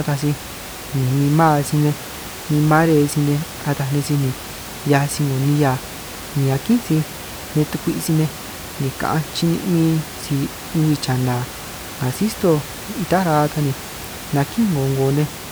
ataj si ni min man sij nej min mare sij nej ataj nej si ni, 'hiaj si 'ngo nihia ni akín sij nej tukwi sij nej ni ka'anj chinin' min si ngwii chana, nga sí stoo ita ra'a ta ni nakín 'ngo 'ngo nej